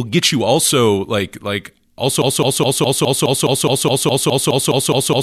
get you also like like also